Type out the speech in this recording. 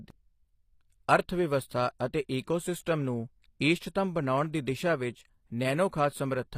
ਅਰਥਵਿਵਸਥਾ ਅਤੇ ਈਕੋਸਿਸਟਮ ਨੂੰ ਇਸ਼ਟਤਮ ਬਣਾਉਣ ਦੀ ਦਿਸ਼ਾ ਵਿੱਚ ਨੈਨੋ ਖਾਦ ਸਮਰੱਥਾ